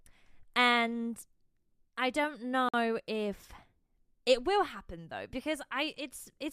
And I don't know if it will happen though because I it's it's